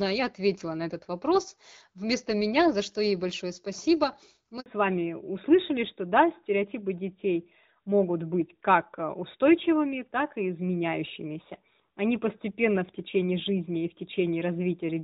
я ответила на этот вопрос вместо меня, за что ей большое спасибо. Мы с вами услышали, что да, стереотипы детей могут быть как э, устойчивыми, так и изменяющимися. Они постепенно в течение жизни и в течение развития